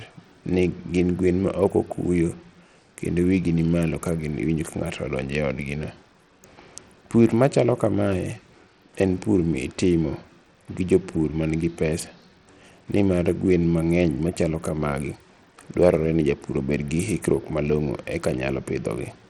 Gin gwen ma ok okuyo kendo wi gi ni malo kagiwinjo ka ng'ato odonjo e odgi no. Pur machalo kamae en pur mitimo gi jopur man gi pesa. Nimar gwen mang'eny machalo kamagi dwarore ni japur obed gi hikruok malong'o eka nyalo pidhogi.